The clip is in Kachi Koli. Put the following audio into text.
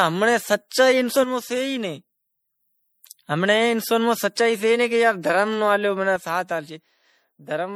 ناں سچائی انسان میں سے ئی نہیں۔